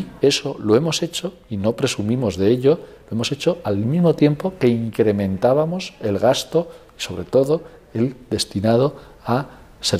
eso lo hemos hecho, y no presumimos de ello, lo hemos hecho al mismo tiempo que incrementábamos el gasto, sobre todo el destinado a